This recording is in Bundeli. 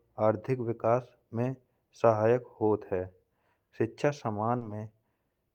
आर्थिक विकास में सहायक होत है। शिक्षा समाज में